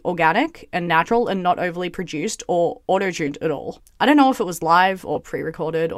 organic and natural and not overly produced or auto tuned at all. I don't know if it was live or pre recorded